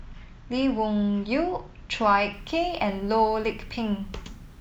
Lee Wung Yew Chua Kay and Loh Lik Peng